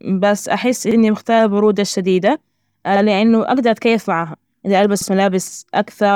بس أحس إني بختار البرودة الشديدة لأنه أجدر أتكيف معها. إذا ألبس ملابس أكثر.